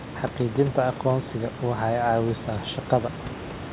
Xaqiijinta aqoonsiga waxay caawisaa shaqada.